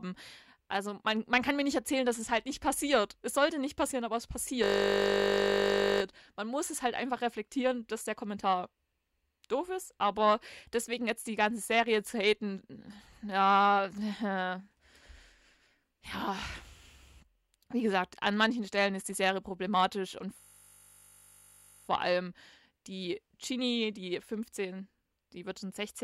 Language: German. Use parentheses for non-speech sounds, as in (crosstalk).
Also man, man kann mir nicht erzählen, dass es halt nicht passiert. Es sollte nicht passieren, aber es passiert. Man muss es halt einfach reflektieren, dass der Kommentar doof ist, aber deswegen jetzt die ganze Serie zu haten, ja, (laughs) ja, wie gesagt, an manchen Stellen ist die Serie problematisch und vor allem die Chini, die 15, die wird schon 16